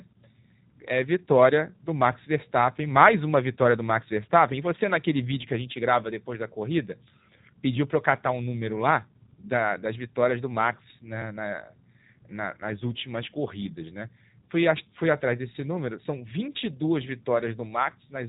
É vitória do Max Verstappen, mais uma vitória do Max Verstappen. E você, naquele vídeo que a gente grava depois da corrida, pediu para eu catar um número lá da, das vitórias do Max na, na, na, nas últimas corridas, né? Fui, fui atrás desse número, são 22 vitórias do Max nas